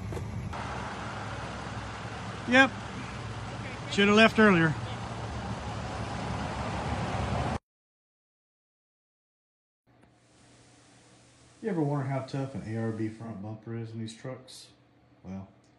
Yep. Should have left earlier. You ever wonder how tough an ARB front bumper is in these trucks? Well,